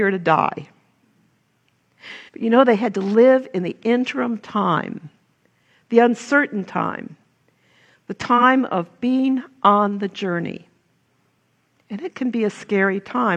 here to die? But you know, they had to live in the interim time, the uncertain time, the time of being on the journey. And it can be a scary time.